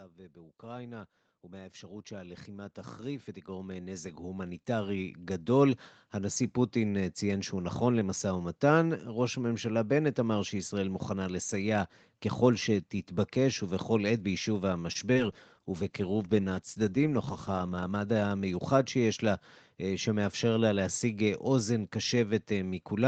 באוקראינה ומהאפשרות שהלחימה תחריף ותגרום נזק הומניטרי גדול. הנשיא פוטין ציין שהוא נכון למשא ומתן. ראש הממשלה בנט אמר שישראל מוכנה לסייע ככל שתתבקש ובכל עת ביישוב המשבר ובקירוב בין הצדדים נוכח המעמד המיוחד שיש לה. אה, שמאפשר לה להשיג אה, אוזן קשבת אה, מכולם.